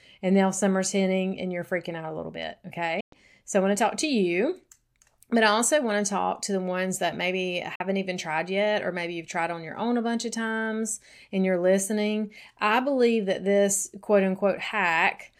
And now summer's hitting and you're freaking out a little bit. Okay. So I want to talk to you but I also want to talk to the ones that maybe haven't even tried yet, or maybe you've tried on your own a bunch of times and you're listening. I believe that this quote unquote hack